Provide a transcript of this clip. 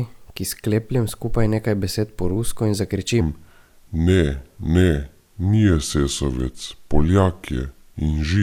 ki sklepljem skupaj nekaj besed po rusko in zakričim ne, ne, ni esesovec, Poljak je, in